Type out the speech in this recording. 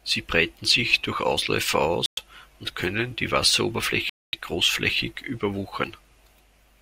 Sie breiten sich durch Ausläufer aus und können die Wasseroberfläche großflächig überwuchern.